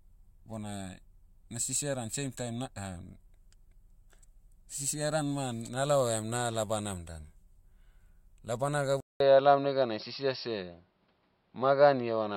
bona, na sisia dan same time na- sisia dan ma na'laohaiam na labanam dan. Labana gabudiai a'laom neganai sisia seh, magani evana